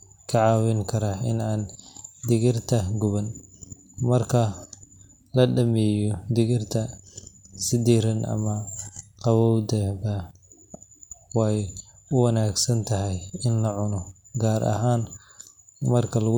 ka caawin kara in aan digirta guban. Marka la dhammeeyo, digirta si diiran ama qabowba way u wanaagsan tahay in la cuno, gaar ahaan marka lagu